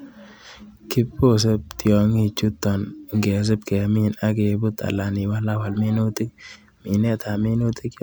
Kibose Tiong'ik chuton ngesib kemin ok kebut alan iwalawal minutik, minetab minutik